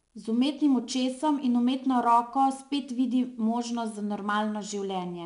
Z umetnim očesom in umetno roko spet vidi možnost za normalno življenje.